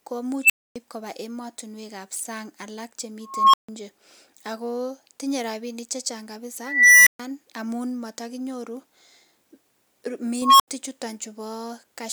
komuch koib Koba ematunwek ab sang alak Chemiten nje ako tinye rabinik chechang kabisa amun matakinyoru minutik chuton